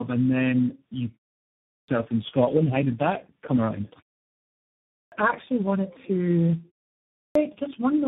and then you find yourself in Scotland. How did that come around? actually wanted to. say just one